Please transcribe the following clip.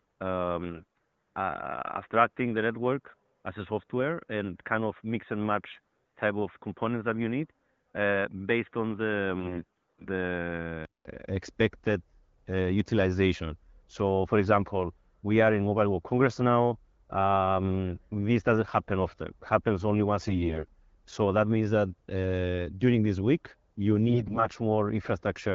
um, uh, abstracting the network as a software and kind of mix and match type of components that you need uh, based on the, um, the expected uh, utilization. So, for example, we are in Mobile World Congress now. Um, this doesn't happen often; it happens only once a year. So that means that uh, during this week, you need much more infrastructure